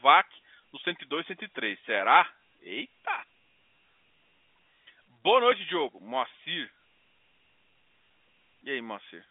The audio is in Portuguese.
VAC no 102, 103. Será? Eita! Boa noite, Diogo. Moacir. E aí, Moacir?